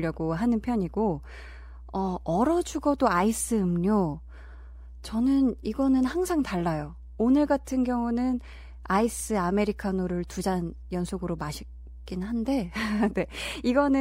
입으려고 하는 편이고, 어, 얼어 죽어도 아이스 음료, 저는 이거는 항상 달라요. 오늘 같은 경우는 아이스 아메리카노를 두 잔 연속으로 마시긴 한데, 네. 이거는